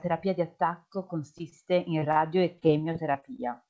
terapia di attacco consiste in radio e chemioterapia.